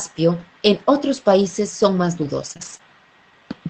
Caspio en otros países son más dudosas.